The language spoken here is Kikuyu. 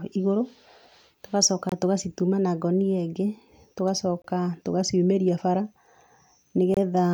igũrũ, tũgacoka tũgacituma na ngũnia ĩngĩ, tũgacoka tũgaciumĩria bara nĩgetha